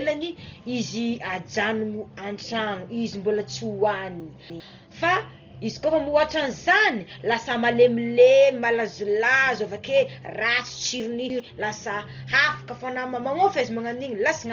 izy ajanogno antrano izy mbola tsy oagnigny fa izy kôfa moatra zagny lasa malemilemy malazolazo avaké ratsy tsirony lasa afaka fa na ana mamofy lasa